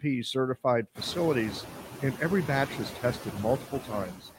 certified facilities, and every batch is tested multiple times